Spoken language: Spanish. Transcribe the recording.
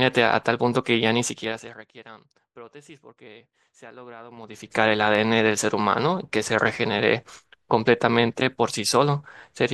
a, tal punto que ya ni siquiera se requieran prótesis porque se ha logrado modificar el ADN del ser humano, que se regenere completamente por sí solo. Sería